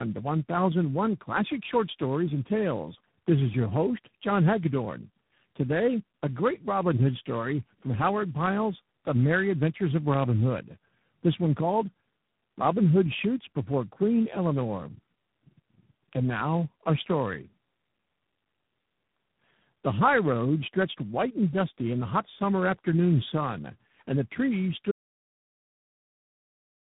to 1001 Classic Short Stories and Tales. This is your host, John Hagedorn. Today, a great Robin Hood story from Howard Pyle's The Merry Adventures of Robin Hood. This one called Robin Hood Shoots Before Queen Eleanor. And now, our story. The high road stretched white and dusty in the hot summer afternoon sun, and the trees stood